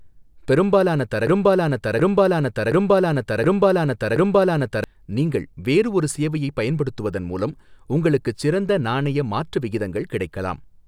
பெரும்பாலான தரகர்கள் நீங்கள் வேறு ஒரு சேவையைப் பயன்படுத்துவதன் மூலம் உங்களுக்குச் சிறந்த நாணய மாற்று விகிதங்கள் கிடைக்கலாம்.